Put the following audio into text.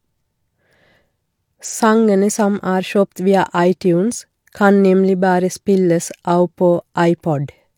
Sangene som er kjøpt via iTunes, kan nemlig bare spilles av på iPod.